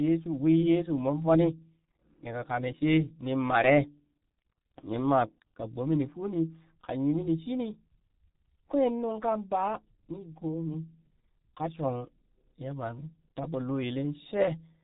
yeshuu wii yeshuu moon foni nii ka kanee ni mare ni mat ka gbome nii fuu nii ka nyimi ni shini, kwee nuŋka baa ni goo mii ka shong yamba taɓoo loo yelee shee